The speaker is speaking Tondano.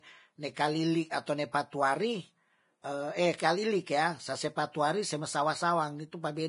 nekalili atau nepatuari (hestination) kalili kea sasepa tuari semasawa sawang nitu babedan